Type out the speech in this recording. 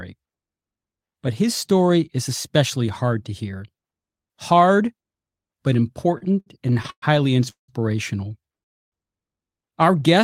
But his story is especially hard to hear. Hard, but important and highly inspirational. Our guest